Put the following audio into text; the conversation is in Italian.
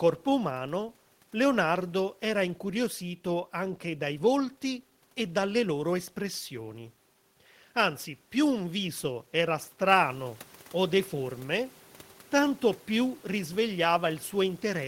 corpo umano, Leonardo era incuriosito anche dai volti e dalle loro espressioni. Anzi, più un viso era strano o deforme, tanto più risvegliava il suo interesse